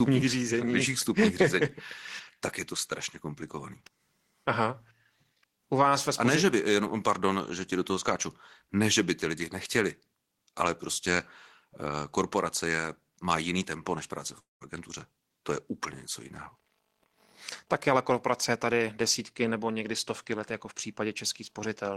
stupních řízení. Vyšších stupních řízení. tak je to strašně komplikovaný. Aha. U vás ve spoři... A ne, že by, jenom, pardon, že ti do toho skáču, ne, že by ty lidi nechtěli, ale prostě eh, korporace je, má jiný tempo než práce v agentuře. To je úplně něco jiného. Taky ale korporace je tady desítky nebo někdy stovky let, jako v případě český spořitelny.